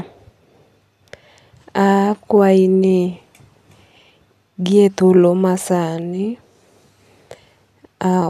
akwayi ni gi e thuolo ma sani